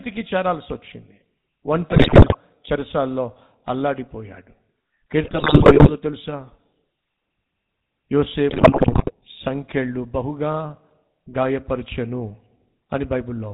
స్థితికి చేరాల్సి వచ్చింది ఒంటరిగా చెరసాల్లో అల్లాడిపోయాడు కీర్తనల్లో ఏముందో తెలుసా యోసేపును సంఖ్యళ్ళు బహుగా గాయపరచను అని బైబిల్లో